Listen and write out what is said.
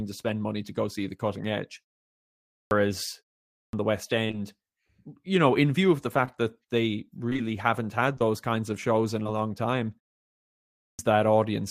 to spend money to go see the cutting edge. Whereas the West End, you know, in view of the fact that they really haven't had those kinds of shows in a long time, that audience